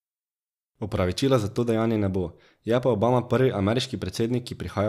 Opravičila za to dejanje ne bo, je pa Obama prvi ameriški predsednik, ki prihaja